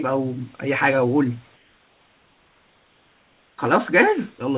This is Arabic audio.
او اي حاجه وقول لي خلاص جاهز يلا